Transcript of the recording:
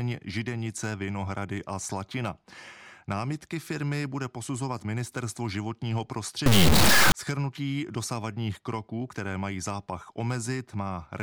Židenice, Vinohrady a Slatina. Námitky firmy bude posuzovat Ministerstvo životního prostředí. Schrnutí dosavadních kroků, které mají zápach omezit, má